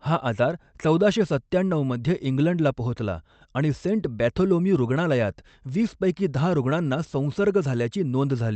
हा आजार चौदाशे सत्त्याण्णऊ मध्ये इंग्लंडला पोहोचला आणि सेंट बॅथोलोम्यू रुग्णालयात वीस पैकी दहा रुग्णांना संसर्ग झाल्याची नोंद झाली.